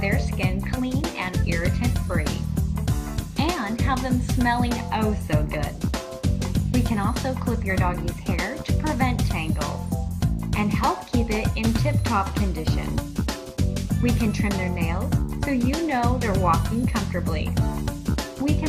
their skin clean and irritant free and have them smelling oh so good. We can also clip your doggy's hair to prevent tangles and help keep it in tip top condition. We can trim their nails so you know they're walking comfortably. We can